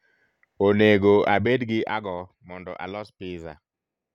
onegoabedgi ago mondo alos pizza